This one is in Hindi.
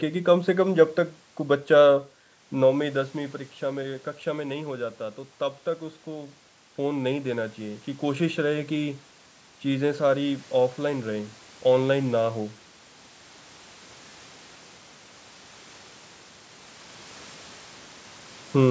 कि कम से कम जब तक को बच्चा नौवीं दसवीं परीक्षा में कक्षा में नहीं हो जाता तो तब तक उसको फोन नहीं देना चाहिए कि कोशिश रहे कि चीजें सारी ऑफलाइन रहें ऑनलाइन ना हो